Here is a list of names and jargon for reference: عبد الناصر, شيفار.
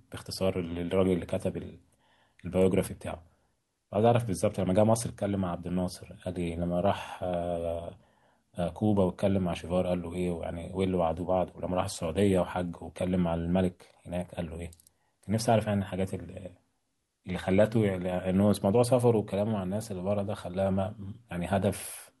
باختصار للراجل اللي كتب ال- البيوجرافي بتاعه عايز اعرف بالظبط لما جه مصر اتكلم مع عبد الناصر قال ايه لما راح آه، آه، كوبا واتكلم مع شيفار قال له ايه ويعني وايه اللي وعدوه بعض ولما راح السعودية وحج واتكلم مع الملك هناك قال له ايه كان نفسي اعرف يعني الحاجات اللي اللي خلاته يعني ان هو موضوع سفره وكلامه مع الناس اللي بره ده خلاه ما يعني هدف